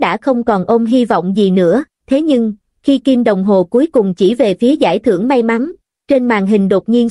đã không còn ôm hy vọng gì nữa, thế nhưng, khi kim đồng hồ cuối cùng chỉ về phía giải thưởng may mắn, trên màn hình đột nhiên